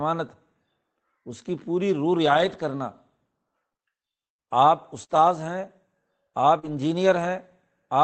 امانت اس کی پوری رو رعایت کرنا آپ استاذ ہیں آپ انجینئر ہیں